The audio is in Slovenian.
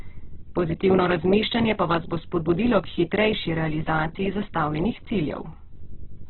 Pozitivno razmišljanje pa vas bo spodbudilo k hitrejši realizaciji zastavljenih ciljev.